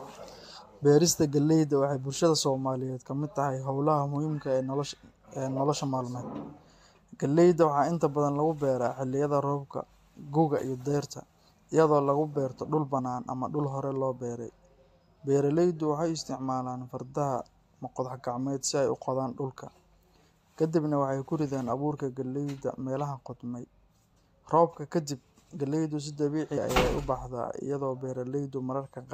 Beerista galeyda waxay bulshada Soomaaliyeed ka mid tahay hawlaha muhiimka ah ee nolosha maalmeed. Galeyda waxaa inta badan lagu beeraa xilliyada roobka gu’ga iyo dayrta, iyadoo lagu beero dhul bannaan ama dhul hore loo beeray. Beeraleydu waxay isticmaalaan fardaha ama qodax gacmeed si ay u qodaan dhulka, kaddibna waxay ku ridaan abuurka galeyda meelaha qodmay. Roobka kaddib, galeydu si dabiici ah ayey u baxdaa iyadoo beeraleydu mararka